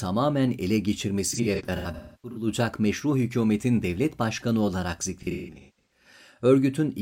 tamamen ele geçirmesiyle beraber kurulacak meşru hükümetin devlet başkanı olarak zikredilmekte. Örgütün